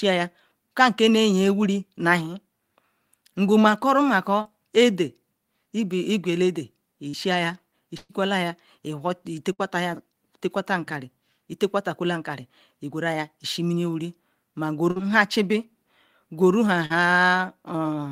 ja kam ke na ayın nhau nu ahen nguru maka edi shiaya me shi kwela ntayal mel takwela mgurua shimini roiri nguru nhan chibi gure